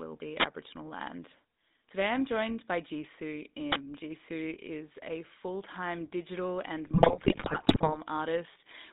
will be Aboriginal land. Today I'm joined by Jisu Im. Jisu is a full time digital and multi platform artist,